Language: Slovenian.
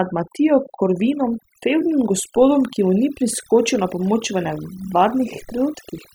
nad Matijo Korvinom, fevdnim gospodom, ki mu ni priskočil na pomoč v nevarnih trenutkih?